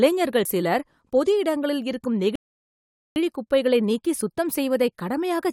இளைஞர்கள் சிலர், பொது இடங்களில் இருக்கும் நெகிழிக் குப்பைகளை நீக்கி, சுத்தம் செய்வதை கடமையாகச்